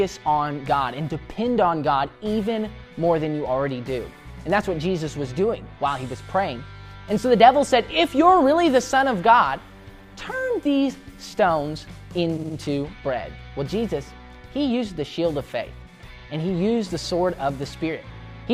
on God and depend on God even more than you already do. And that's what Jesus was doing while he was praying and so the devil said, If you're really the Son of God, turn these stones into bread. Well, Jesus, he used the shield of faith and he used the sword of the Spirit. He